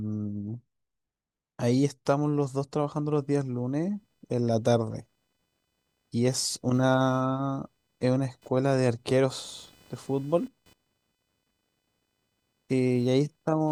mm, ahí estamos los dos trabajando los días lunes en la tarde. Y es una, es una escuela de arqueros de fútbol. eh, y ahí estamos,